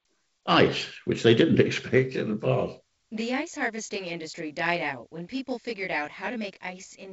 ice, which they didn't expect in the past. The ice harvesting industry died out when people figured out how to make ice in